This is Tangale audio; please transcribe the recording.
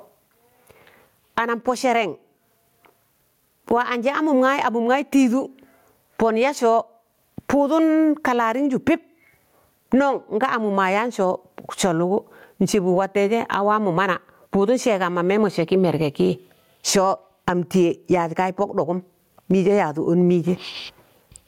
anan pọsẹrẹn wa anjẹị amụm gaayị tụdụ pọn ya sọọ pụụdụn kalarịṇ jụ pịp. Nọṇ nga amụm ma yaan sọọ, sọ lụgụ n'sẹbụg watẹịjẹ a waamụ mana pụụdụn sẹẹgam ma mẹẹmọ sẹ kị mẹrgẹ kịị sọ am tịyẹ yaaz gaajị pọk ɗọgụm, mịịjẹ yaadụ ọn mịịjẹ,